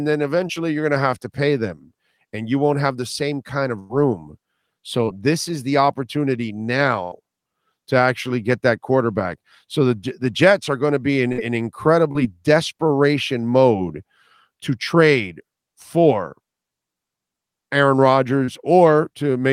then eventually you're going to have to pay them, and you won't have the same kind of room so this is the opportunity now to actually get that quarterback. So the the Jets are going to be in an in incredibly desperation mode to trade for Aaron Rodgers or to make